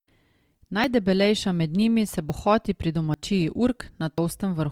Najdebelejša med njimi se bohoti pri domačiji Urk na Tolstem